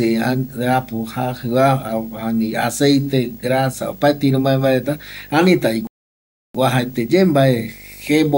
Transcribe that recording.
äpo jajƚ oa ani aceite, grasa opaete iru mbae mbae reta, anitaviko oajaeteye mbae